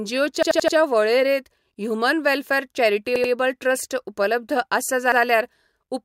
एनजीओच्या वळेरेंत Human Welfare Charitable Trust उपलब्ध आसा जाल्यार